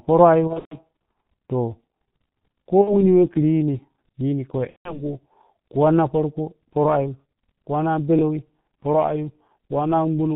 poro ayuwalan to ko wuni weh kur yini, yini kawai elenku ku wanna farko, poro vum, ku wanna an pelouwi poro ayum ku wannanan gbunium